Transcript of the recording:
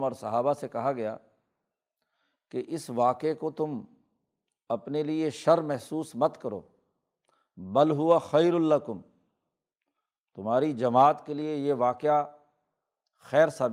اور صحابہ سے کہا گیا کہ اس واقعے کو تم اپنے لیے شر محسوس مت کرو بل ہوا خیر اللہ کم تمہاری جماعت کے لیے یہ واقعہ خیر ثابت